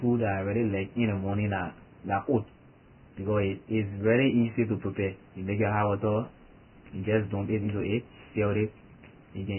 food la I really like in ley morning la oat because a it’s really easy to prepare you make your hot water you just dump it into it stir it and you can